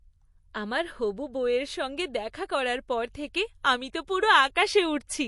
আমার হবু বউয়ের সঙ্গে দেখা করার পর থেকে আমি তো পুরো আকাশে উড়ছি।